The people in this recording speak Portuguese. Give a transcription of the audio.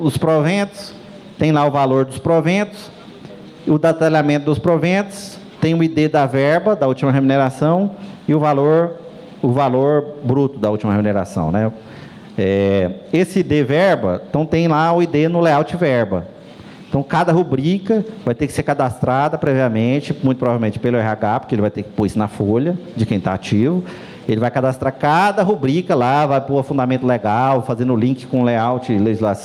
os proventos, tem lá o valor dos proventos, o detalhamento dos proventos, tem o ID da verba da última remuneração e o valor o valor bruto da última remuneração, né? É, esse ID verba, então tem lá o ID no layout verba. Então, cada rubrica vai ter que ser cadastrada previamente, muito provavelmente pelo RH, porque ele vai ter que pôr isso na folha de quem está ativo. Ele vai cadastrar cada rubrica lá, vai pôr o fundamento legal, fazendo link com layout e legislação,